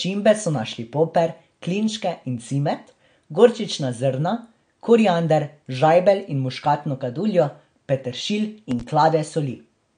začimbe so našli poper, klinčke in cimet, gorčična zrna, koriander, žajbelj in muškatno kaduljo, peteršilj in klade soli.